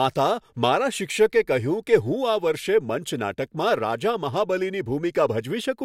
માતા, મારા શિક્ષકે કહ્યું કે હું આ વર્ષે મંચ નાટકમાં રાજા મહાબલીની ભૂમિકા ભજવી શકું